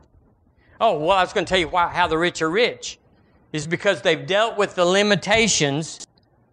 oh, well, I was going to tell you why, how the rich are rich is because they've dealt with the limitations